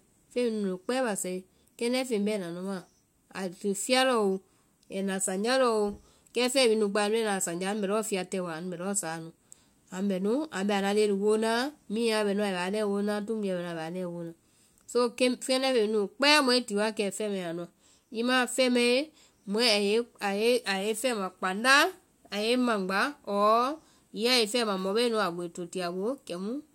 feŋ bhii nunu kpɛɛ basae, kɛndɛ́ feŋ bɛna nu maã nu. Ai to fiya lɔɔ oo, ai to sanjá tɛoo, kɛ feŋɛ bhii nunu kpɛɛ anu bee naã sanjá lɔ anu bɛ lɔɔ fiyaa tɛ wa, anu bɛ lɔɔ saa nu. Anu bɛ nu anu bɛ̀ anuã leŋɛ nu woo naa, miinyaa bɛ nu a bɛ aa leŋɛ nu woo na, tumbuɛ bɛ aa leŋɛ nu woo na. So kɛndɛ́ feŋ mɛɛ nunu kpɛɛ kpã mu i fɛma anuã, i ma a fɛmae, mɔɛ a yɛ i fɛma kpada, ai yɛ i maŋgba, ɔɔ hiŋi ai i fɛma mɔ bee nu a boi to ti a boo, kɛmu